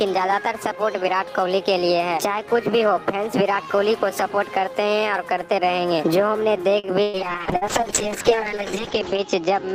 ज्यादातर सपोर्ट विराट कोहली के लिए है चाहे कुछ भी हो फैंस विराट कोहली को सपोर्ट करते हैं और करते रहेंगे जो हमने देख भी लिया है दरअसल सी और एल के बीच जब